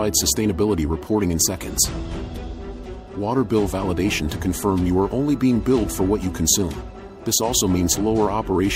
sustainability reporting in seconds, water bill validation to confirm you are only being billed for what you consume. This also means lower operational